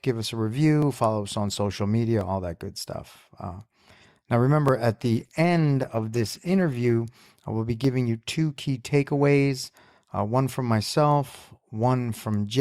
give us a review, follow us on social media, all that good stuff. Uh, now, remember, at the end of this interview, I will be giving you two key takeaways uh, one from myself, one from